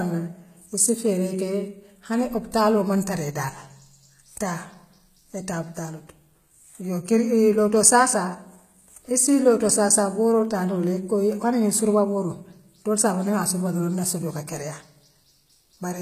folonaa issi feeree kee hani opitaaloo man tara i taala taa yetaa opitaalooto yoo kiri woo to saassaa issi boto saassaa boroo taat doole koyee hani ňiŋ suruwaa booroo dool saa niŋ ŋaa suba doroŋ naa sodioo kaa kereyaa bare